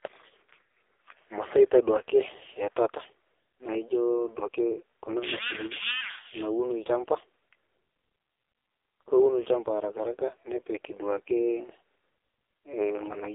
Masaa ta duake etaata naijo duake kuna mashinini naun lchamba, kowun lchamba harakaharaka nepik duake eh lng'anayo